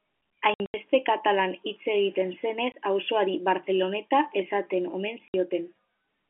Hainbeste katalan hitz egiten zenez, auzoari Barceloneta esaten omen zioten.